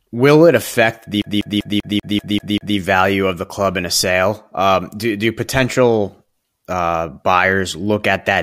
will it affect the value of the club in a sale? Um, do do potential uh, buyers look at that